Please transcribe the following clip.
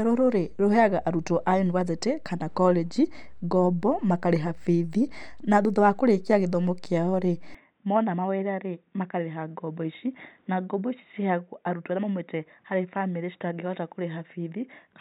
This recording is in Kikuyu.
rũrũ rĩ, rũheaga arutwo a university kana college ngoombo makarĩha bithi. Na thutha wa kũrĩkia gĩthomo kĩao rĩ, moona mawĩra rĩ, makarĩha ngoombo ici. Na ngoombo ici ciheagwo arutwo arĩa maumĩĩte harĩ bamĩrĩ citangĩhota kũrĩha bithi,